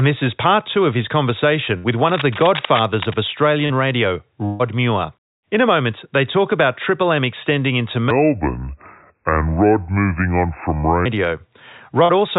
this is part two of his conversation with one of the godfathers of Australian radio, Rod Muir. In a moment, they talk about Triple M extending into Melbourne and Rod moving on from radio. Rod also